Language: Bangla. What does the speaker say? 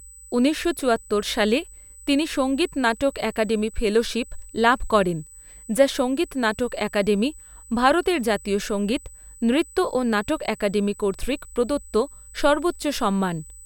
ঊনিশশো চুয়াত্তর সালে, তিনি সঙ্গীত নাটক একাডেমী ফেলোশিপ লাভ করেন, যা সঙ্গীত নাটক একাডেমী, ভারতের জাতীয় সঙ্গীত, নৃত্য ও নাটক একাডেমী কর্তৃক প্রদত্ত সর্বোচ্চ সম্মান।